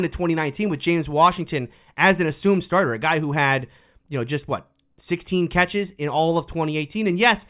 into 2019 with James Washington as an assumed starter, a guy who had, you know, just what 16 catches in all of 2018. And yes,